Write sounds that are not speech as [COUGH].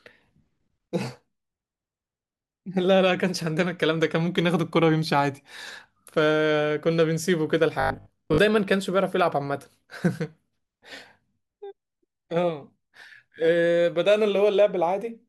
[LAUGHS] لا لا كانش عندنا الكلام ده كان ممكن ياخد الكرة ويمشي عادي فكنا بنسيبه كده لحاله ودايما كانش بيعرف يلعب عامة اه آه، بدأنا اللي هو اللعب العادي